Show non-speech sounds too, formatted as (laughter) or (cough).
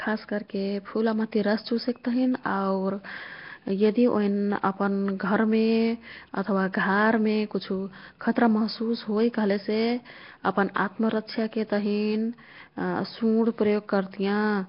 खासकर्के फुलामहती रस चुसेक तहिन आउर यदिओईन अपन घरमे अथवा घारमे कुछु खतरा महशुस होई कह्लेसे अपन आत्मरक्षाके तहिन (hesitation) सुंड प्रयोग कर्तियाँ।